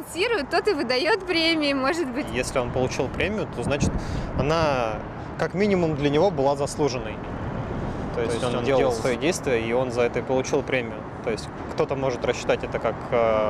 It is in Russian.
спонсирует, тот и выдает премии, может быть. Если он получил премию, то значит она как минимум для него была заслуженной. То есть он делал свои действия, и он за это и получил премию. То есть кто-то может рассчитать это как э,